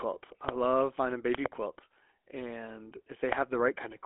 quilts. I love finding baby quilts. And if they have the right kind of